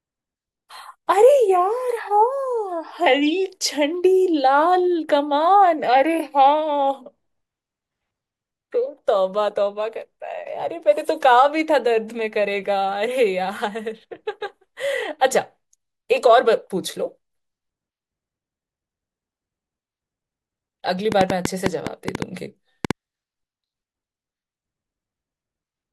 अरे यार हाँ हरी झंडी लाल कमान अरे हाँ तो तौबा तौबा करता है अरे मैंने तो कहा भी था दर्द में करेगा अरे यार अच्छा एक और ब- पूछ लो अगली बार मैं अच्छे से जवाब दे दूंगी